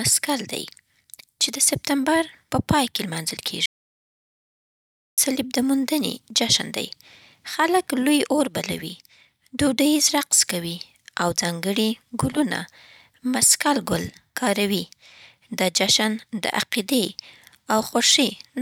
مسکل دی، چې د سپتمبر په پای کې لمانځل کېږي. صلیب د موندنې جشن دی. خلک لوی اور بلوي، دودیز رقص کوي، او ځانګړي ګلونه مسکل ګل کاروي. دا جشن د عقیدې او خوښۍ